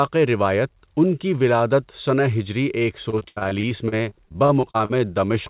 روایت ان کی ولادت سنہ ہجری ایک سو چالیس میں بمقامِ دمشق